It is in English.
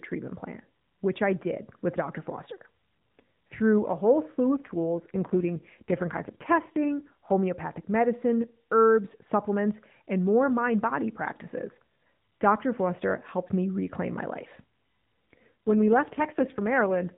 treatment plan, which I did with Dr. Foster through a whole slew of tools, including different kinds of testing, homeopathic medicine, herbs, supplements, and more mind body practices. Dr. Foster helped me reclaim my life. When we left Texas for Maryland,